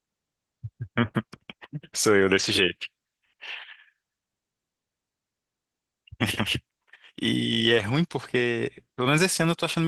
Sou eu desse jeito. E é ruim porque, pelo menos esse ano eu tô achando